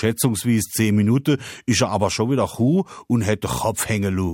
schätzungsweise zehn Minuten ist er aber schon wieder hu und hat den Kopf hängen lu.